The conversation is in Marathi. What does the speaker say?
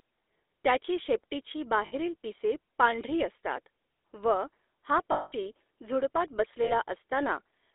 त्याची शेपटीची बाहेरील पिसे पंढरी असतात व हा पक्षी झुडपांत बसलेला असताना